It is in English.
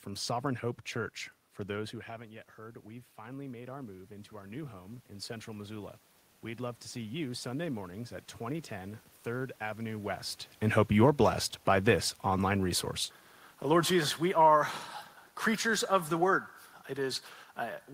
from Sovereign Hope Church. For those who haven't yet heard, we've finally made our move into our new home in central Missoula. We'd love to see you Sunday mornings at 2010 3rd Avenue West and hope you're blessed by this online resource. Uh, Lord Jesus, we are creatures of the Word. It is uh,